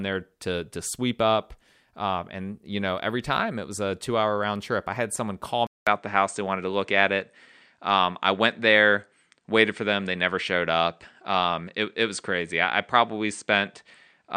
there to to sweep up. Um, and you know, every time it was a two-hour round trip. I had someone call me about the house; they wanted to look at it. Um, I went there, waited for them. They never showed up. Um, it, it was crazy. I, I probably spent,